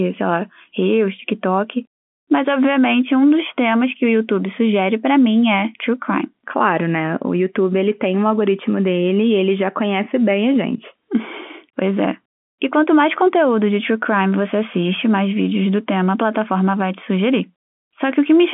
sei lá, Reels, TikTok. Mas obviamente um dos temas que o YouTube sugere para mim é true crime. Claro, né? O YouTube ele tem um algoritmo dele e ele já conhece bem a gente. pois é. E quanto mais conteúdo de true crime você assiste, mais vídeos do tema a plataforma vai te sugerir. Só que o que me